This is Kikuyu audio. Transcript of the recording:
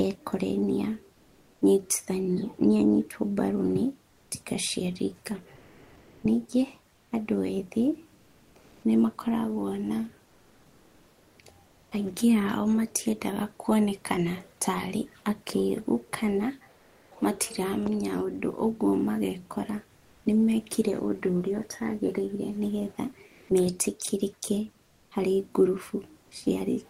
ekore nĩanyitithanio, nĩanyitwo mbaru nĩ hatĩka cia rika. Ningĩ andũ ethĩ nĩmakoragwo na, aingĩ ao matiendaga kũonekana tarĩ akĩgu kana matiramenya ũndũ ũguo, magekora nĩmekire ũndũ ũrĩa ũtagĩrĩire, nĩgetha metĩkĩrĩke harĩ ngurubu cia rika